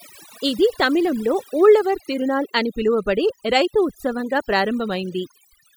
ఇది తమిళంలో ఊళ్లవర్ తిరునాల్ అని పిలువబడే రైతు ఉత్సవంగా ప్రారంభమైంది.